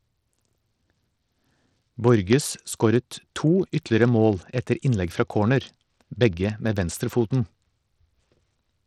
Borges scoret to ytterligere mål etter innlegg fra corner, begge med venstrefoten.